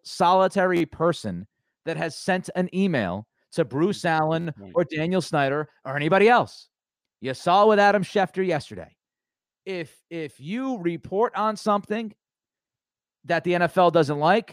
solitary person that has sent an email to Bruce mm, Allen or Daniel Snyder or anybody else. You saw with Adam Schefter yesterday. If if you report on something that the NFL doesn't like,